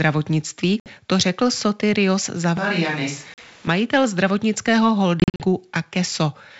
zdravotnictví to řekl Sotirios Zavalianis, majitel zdravotnického holdingu Akeso.